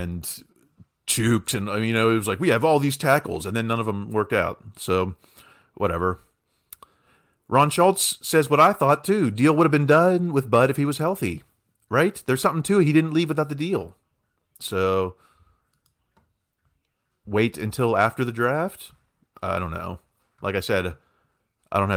Chuks. and you know it was like we have all these tackles, and then none of them worked out. So, whatever. Ron Schultz says what I thought too. Deal would have been done with Bud if he was healthy, right? There's something to it. He didn't leave without the deal, so wait until after the draft? I don't know. Like I said, I don't have